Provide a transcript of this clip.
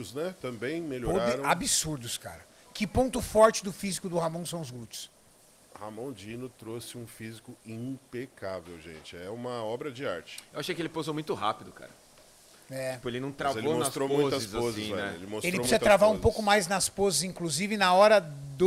né? Também melhoraram. Absurdos, cara. Que ponto forte do físico do Ramon são os glúteos. Ramon Dino trouxe um físico impecável, gente. É uma obra de arte. Eu achei que ele posou muito rápido, cara. É. Tipo, ele não travou ele mostrou nas poses, muitas poses, assim, né? Ele, ele precisa travar poses. um pouco mais nas poses, inclusive na hora